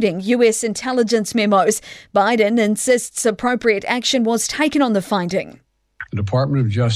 U.S. intelligence memos. Biden insists appropriate action was taken on the finding. The Department of